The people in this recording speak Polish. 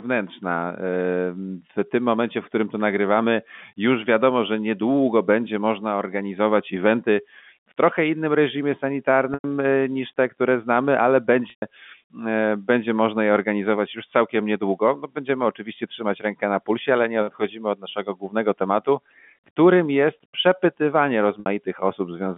zewnętrzna. E, w tym momencie, w którym to nagrywamy, już wiadomo, że niedługo będzie można organizować eventy w trochę innym reżimie sanitarnym e, niż te, które znamy, ale będzie, e, będzie można je organizować już całkiem niedługo. No, będziemy oczywiście trzymać rękę na pulsie, ale nie odchodzimy od naszego głównego tematu, którym jest przepytywanie rozmaitych osób związanych